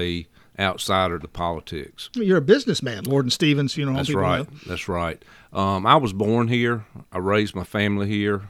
a outsider to politics. You're a businessman, Lord and Stephens. You know, that's right. Know. That's right. Um, I was born here. I raised my family here.